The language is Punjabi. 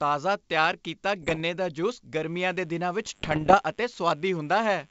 ਤਾਜ਼ਾ ਤਿਆਰ ਕੀਤਾ ਗੰਨੇ ਦਾ ਜੂਸ ਗਰਮੀਆਂ ਦੇ ਦਿਨਾਂ ਵਿਚ ਠੰਡਾ ਅਤੇ ਸੁਆਦੀ ਹੁੰਦਾ ਹੈ।